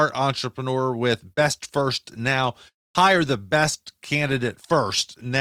entrepreneur with Best First Now. Hire the best candidate first